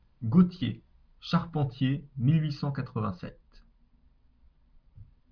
GAUTIER (Charpentier, mille huit cent quatre-vingt-sept.